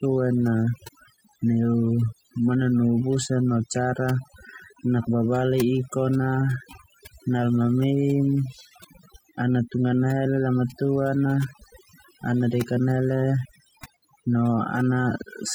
susuen neu manannu busa no cara nakbabale ikon, nalmamein, ana tunga nahele lamatuan a, ana deka nahele no an